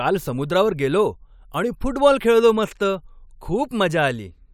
काल समुद्रावर गेलो आणि फुटबॉल खेळलो मस्त. खूप मजा आली.